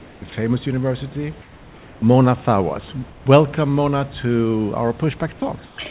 the famous university, Mona Fawaz, Welcome, Mona, to our Pushback Talks.